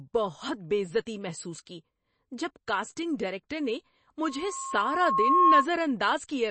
بہت بے عزتی محسوس کی جب کاسٹنگ ڈائریکٹر نے مجھے سارا دن نظر انداز کیے